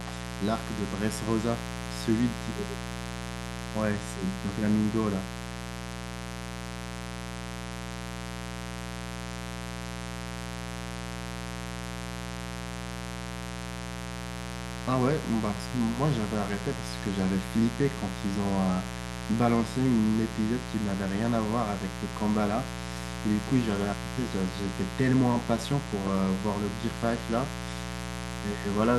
l'arc de Dressrosa, celui de... Ouais, c'est de Flamingo, là. Ah ouais, bon, bah, c- moi j'avais arrêté parce que j'avais flippé quand ils ont euh, balancé un épisode qui n'avait rien à voir avec le combat là. Et du coup, j'avais arrêté, j'a- j'étais tellement impatient pour euh, voir le Gear 5 là. Et voilà,